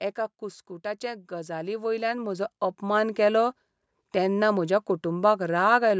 एका कुस्कूटाचे गजालीवयल्यान म्हजो अपमान केलो तेन्ना म्हज्या कुटूंबाक राग आयलो